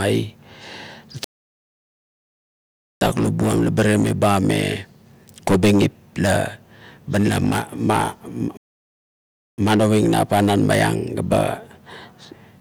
inai. Tatak lop buam la buat temeba me kobengip la ba nala manoving na panan maiang ga ba